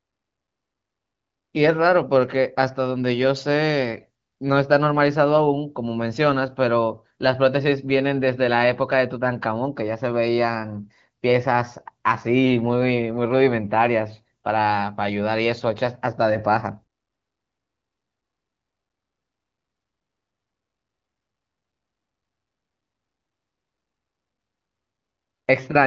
Y es raro porque hasta donde yo sé, no está normalizado aún, como mencionas, pero las prótesis vienen desde la época de Tutankamón, que ya se veían piezas así, muy, muy rudimentarias para, para ayudar y eso, hechas hasta de paja. Extraño